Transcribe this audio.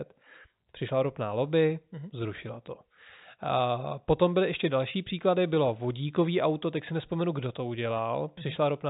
Přišla ropná lobby, mm-hmm. zrušila to. Eh, potom byly ještě další příklady, bylo vodíkový auto, teď si nespomenu, kdo to udělal. Přišla ropná